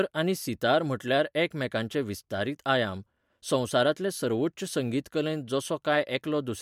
आनी सितार म्हटल्यार एकामेकांचे विस्तारीत आयाम, संवसारांतले सर्वोच्च संगीत कलेंत जसो काय एकलो